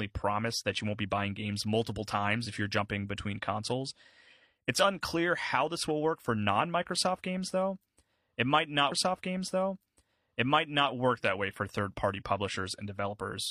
promise that you won't be buying games multiple times if you're jumping between consoles. It's unclear how this will work for non Microsoft games though. It might not work that way for third party publishers and developers.